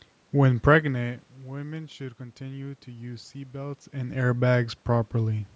When pregnant, women should continue to use seatbelts and airbags properly.